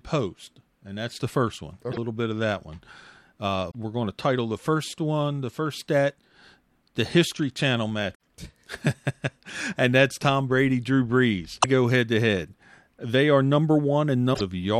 post, and that's the first one. Okay. little bit of that one. Uh, we're going to title the first one, the first stat, the History Channel matchup. and that's Tom Brady, Drew Brees. go head to head. They are number one and of